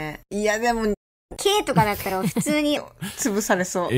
Yeah,